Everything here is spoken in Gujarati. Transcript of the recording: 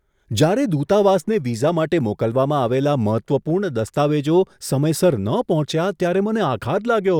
જ્યારે દૂતાવાસને વિઝા માટે મોકલવામાં આવેલા મહત્ત્વપૂર્ણ દસ્તાવેજો સમયસર ન પહોંચ્યા ત્યારે મને આઘાત લાગ્યો